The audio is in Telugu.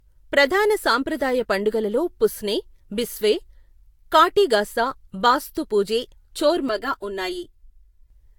ప్రధాన సాంప్రదాయ పండుగలలో పుస్నే, బిస్వే, కాటి గాసా, బాస్తు పూజే, చోర్ మగా ఉన్నాయి.